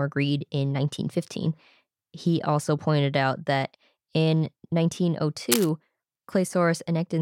agreed in 1915. He also pointed out that in 1902, Claosaurus annectens